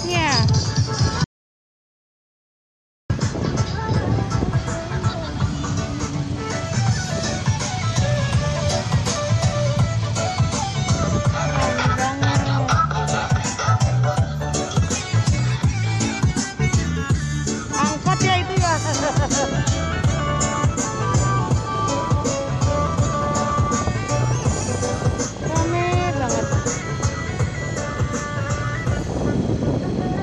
ya itu ya